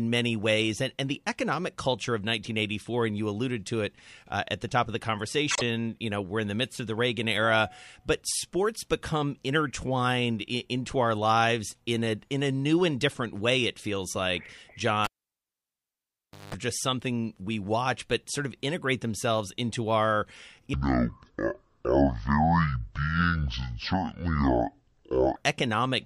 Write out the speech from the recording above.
many ways and, and the economic culture of 1984 and you alluded to it uh, at the top of the conversation you know we're in the midst of the Reagan era but sports become intertwined I- into our lives in a in a new and different way it feels like Jon of just something we watch but sort of integrate themselves into our you know our, our very beings and certainly our our economic